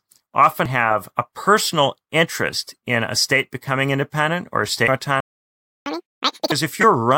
often have a personal interest in a state becoming independent or a state autonomy, right? Because if you're